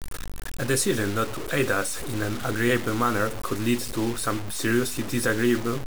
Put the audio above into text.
A decision not to aid us in an agreeable manner could lead to some seriously disagreeable